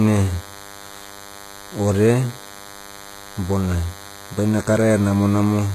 baine, ore, bona, baina karaia namonamo,